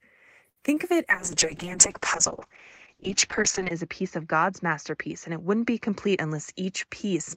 Think of it as a gigantic puzzle. Each person is a piece of God's masterpiece, and it wouldn't be complete unless each piece